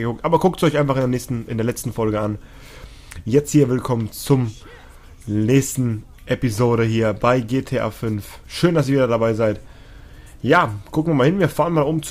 weggeguckt. Aber guckt es euch einfach in der nächsten, in der letzten Folge an. Jetzt hier willkommen zum nächsten Episode hier bei GTA 5. Schön, dass ihr wieder dabei seid. Ja, gucken wir mal hin. Wir fahren mal um zu